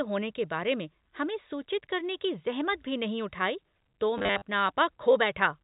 होने के बारे में हमें सूचित करने की ज़हमत भी नहीं उठाई तो मैं अपना आपा खो बैठा।